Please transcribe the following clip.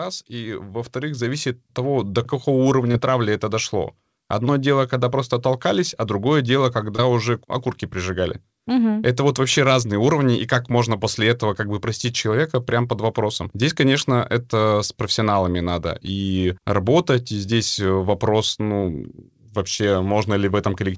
раз, и во-вторых, зависит от того, до какого уровня травли это дошло. Одно дело, когда просто толкались, а другое дело, когда уже окурки прижигали. Угу. Это вот вообще разные уровни, и как можно после этого как бы простить человека прям под вопросом. Здесь, конечно, это с профессионалами надо и работать, и здесь э, вопрос, ну, вообще можно ли в этом